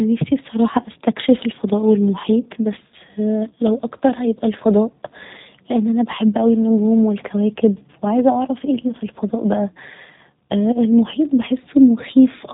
نفسي الصراحة استكشف الفضاء و المحيط بس لو اكتر هيبقى الفضاء لأن أنا بحب اوي النجوم و الكواكب و عايزة اعرف ايه اللي في الفضاء بقا المحيط بحسه مخيف